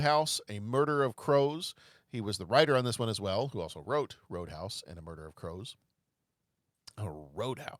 Roadhouse, A Murder of Crows. He was the writer on this one as well, who also wrote Roadhouse and A Murder of Crows. A oh, Roadhouse.